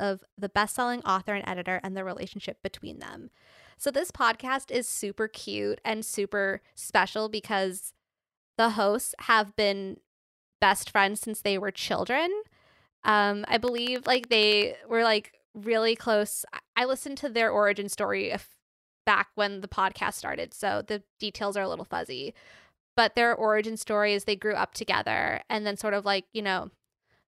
of the best selling author and editor and the relationship between them. So, this podcast is super cute and super special because the hosts have been best friends since they were children. Um, I believe like they were like really close. I listened to their origin story f- back when the podcast started, so the details are a little fuzzy. But their origin story is they grew up together and then sort of like, you know,